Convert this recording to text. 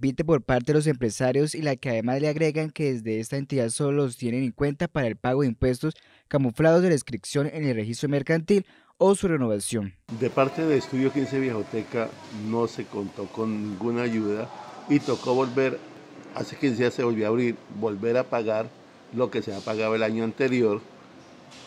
repite por parte de los empresarios y la que además le agregan que desde esta entidad solo los tienen en cuenta para el pago de impuestos camuflados de la inscripción en el registro mercantil o su renovación. De parte de Estudio 15 Viejoteca no se contó con ninguna ayuda y tocó volver, hace 15 días se volvió a abrir, volver a pagar lo que se ha pagado el año anterior